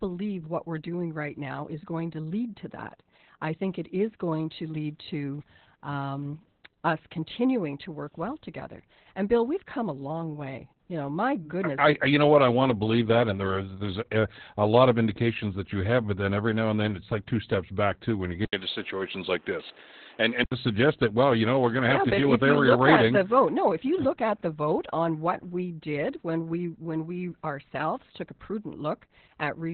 believe what we're doing right now is going to lead to that. I think it is going to lead to um, us continuing to work well together. And Bill, we've come a long way. You know, my goodness. I, you know what? I want to believe that, and there is there's a, a, lot of indications that you have, but then every now and then it's like two steps back too when you get into situations like this, and and to suggest that well, you know, we're going to have yeah, to deal with area rating. the vote, no. If you look at the vote on what we did when we when we ourselves took a prudent look at